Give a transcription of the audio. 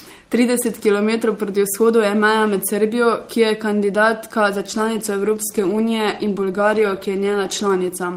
Trideset kilometrov proti vzhodu je meja med Srbijo, ki je kandidatka za članico Evropske unije, in Bolgarijo, ki je njena članica.